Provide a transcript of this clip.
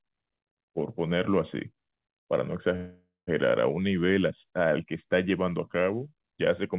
por ponerlo así, para no exagerar, a un nivel as- al que está llevando a cabo, ya se